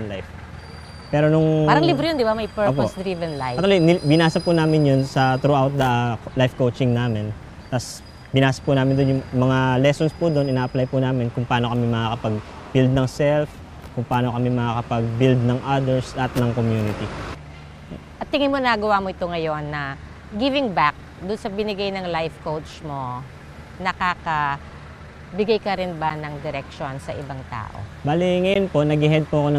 life. Pero nung... Parang libro yun, di ba? May purpose-driven life. Actually, binasa po namin yun sa throughout the uh, life coaching namin. Tapos, binasa po namin doon yung mga lessons po doon, ina-apply po namin kung paano kami makakapag-build ng self, kung paano kami makakapag-build ng others at ng community. At tingin mo nagawa mo ito ngayon na giving back doon sa binigay ng life coach mo, nakaka bigay ka rin ba ng direction sa ibang tao? Bali, ngayon po, nag-head po ako